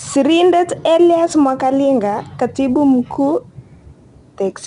Siridet Elius Mwakalinga Katibu Mkuu Tekset.